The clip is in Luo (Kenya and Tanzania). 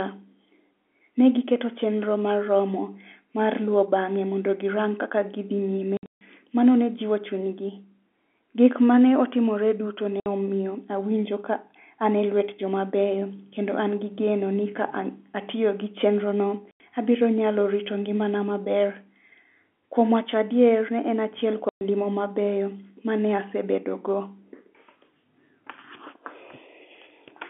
Negi keto chenro moromo mar luwo bang' e mondo girang kaka gidhi nyime. Mano ne jiwo chunygi. Gik mane otimore duto ne omiyo awinjo ka ane lwet joma beyo kendo angi geno ni ka atiyogi chenrono abiro nyalo rito ngimana maber. Kuom wacho adier ne en achiel kuom ngima mabeyo mane asebedogo